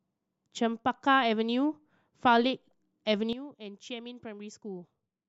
Chempaka Avenue Farleigh Avenue and Jiemin Primary School